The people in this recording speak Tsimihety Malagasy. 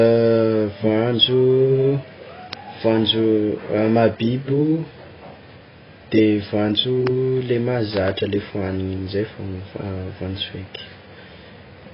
Voanjo, voanjo mahabibo, de voanjo le mahazatra le foanina regny, zay fôgna voanjo feky.